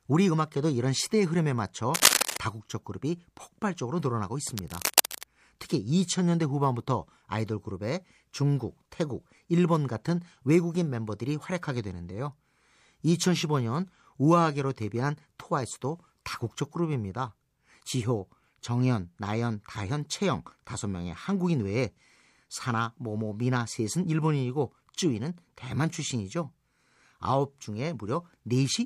우리 음악계도 이런 시대의 흐름에 맞춰 다국적 그룹이 폭발적으로 늘어나고 있습니다. 특히 2000년대 후반부터 아이돌 그룹에 중국, 태국, 일본 같은 외국인 멤버들이 활약하게 되는데요. 2015년 우아하게로 데뷔한 트와이스도 다국적 그룹입니다. 지효, 정현, 나연, 다현, 채영 다섯 명의 한국인 외에 사나, 모모, 미나 셋은 일본인이고 쯔위는 대만 출신이죠. 아홉 중에 무려 넷이